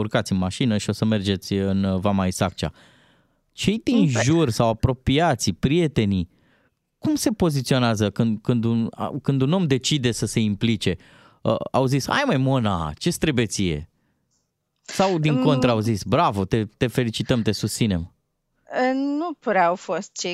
urcați în mașină și o să mergeți în uh, Vama Isaccea, cei din jur sau apropiații, prietenii, cum se poziționează când, când, un, când un om decide să se implice? Uh, au zis, hai mai Mona, ce trebuie ție? Sau din mm. contră au zis, bravo, te, te felicităm, te susținem? Uh, nu prea au fost cei